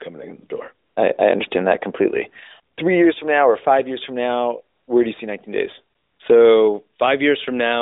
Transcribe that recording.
coming in the door. I, I understand that completely. Three years from now or five years from now, where do you see 19 days? So five years from now,